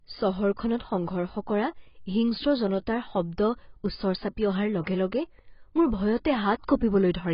চহৰখনত সংঘৰ্ষ কৰা হিংস্ৰ জনতাৰ শব্দ ওচৰ চাপি অহাৰ লগে লগে মোৰ ভয়তে হাত কঁপিবলৈ